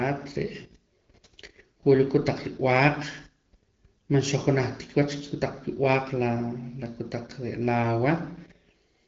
paat re' wula kotaq rib'aaq man xajunaj ta kiwach kotaq kib'aaq laa la kotaq re' laawa